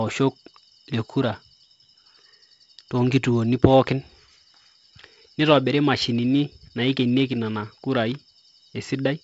ilaoshok le kura, tonkituoni pookin. Nitobiri mashinini naikienieki nena kurai esidai,